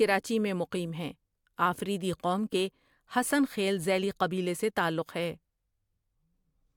کراچی میں مقیم ہیں آفریدی قوم کے حسن خیل ذیلی قبیلہے سے تعلق ہے۔